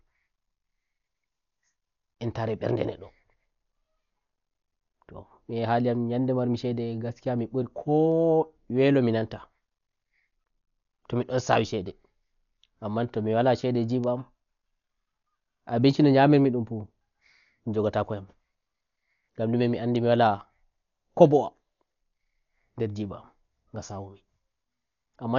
mberde neddoto min e hali am nyande marmi ahede gaskiya mi bur ko welo mi nantato mi ndon sawi shede amma to mi wala shede e njiba amabinci no nyamirai mi ndun fu ndum njogatako yamngam ndume mi andi mi wala kobonder njiba am nga sawumiamma